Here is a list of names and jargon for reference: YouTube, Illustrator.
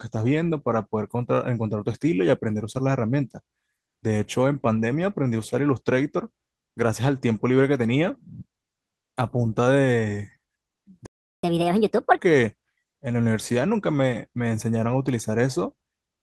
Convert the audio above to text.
que estás viendo para poder contra- encontrar tu estilo y aprender a usar las herramientas. De hecho, en pandemia aprendí a usar Illustrator gracias al tiempo libre que tenía a punta de, de videos en YouTube porque en la universidad nunca me, me enseñaron a utilizar eso